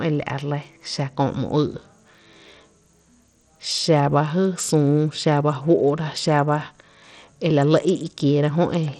jmý’ lɇ, xa köö ‘mo ýý’ xaba jy süü, xaba fó’ra, xaba e la lɇ í’ kieera jö e